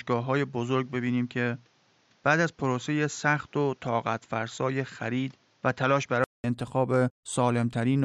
های بزرگ ببینیم که بعد از پروسه سخت و طاقت فرسای خرید و تلاش برای انتخاب سالمترین